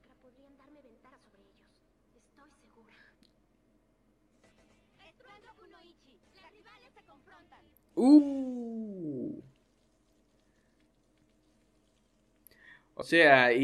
O sea, y